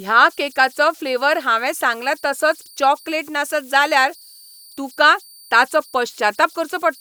ह्या केकाचो फ्लेवर हांवें सांगला तसोच चॉकलेट नासत जाल्यार तुकां ताचो पश्चाताप करचो पडटलो.